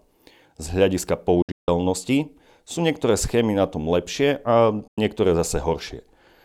Z hľadiska použiteľnosti sú niektoré schémy na tom lepšie a niektoré zase horšie.